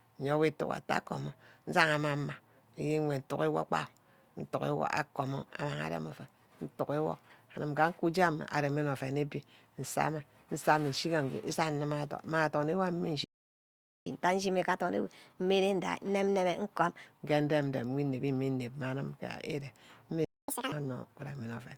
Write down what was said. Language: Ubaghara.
nyewe itukuhe atta akomo amang arem aven nyuguwor, anim ngekuje arenne oven ibi nsame, nsame íshigam go ísaninna ke adorn, may adorn'imagneshin, nta înshime ke adorn, mmeren ndia, nneme nneme nkum ngedem-dem we nep my anim ire, mmsui îgaha onor urem ne oven